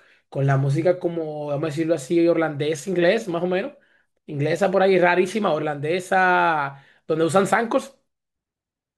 con la música como, vamos a decirlo así, holandés, inglés, más o menos. Inglesa por ahí, rarísima, holandesa, donde usan zancos,